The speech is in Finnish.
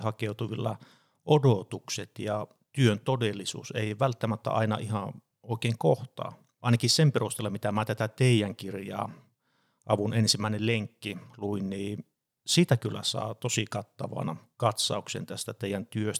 hakeutuvilla odotukset ja työn todellisuus ei välttämättä aina ihan oikein kohtaa. Ainakin sen perusteella, mitä mä tätä teidän kirjaa, avun ensimmäinen lenkki, luin, niin sitä kyllä saa tosi kattavana katsauksen tästä teidän työstä,